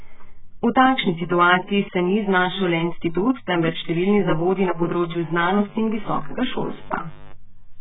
V takšni situaciji se ni znašel le institut, temveč številni zavodi na področju znanosti in visokega šolstva.